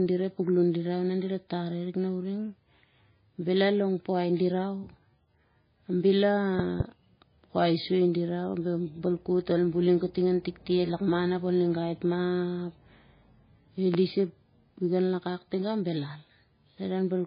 ep palpuklun dira nah dira tari arik nah uring, bel a long puai dirau. ap bel a puai soi dirau oh al balkut ap al